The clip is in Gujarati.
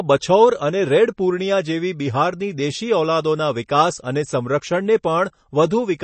બછૌર અને રેડ પૂર્ણિયા જેવી બિહારની દેશી ઓલાદોના વિકાસ અને સંરક્ષણને પણ વધુ